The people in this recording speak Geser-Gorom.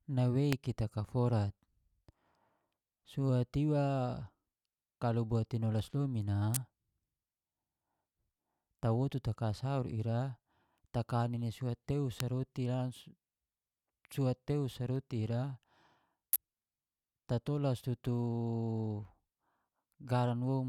nawei kita kaforat suat iwa kalau bua tinolas lomin a tawotu taka saur ira taka nini suat teu sa roti langsung, suat teu sa roti ira tatolas tutu garan woun